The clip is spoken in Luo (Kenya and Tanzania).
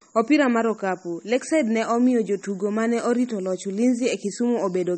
Opira mar okapu: Lakeside ne omiyo jotugo mane orito loch Ulinzi e Kisumu obedo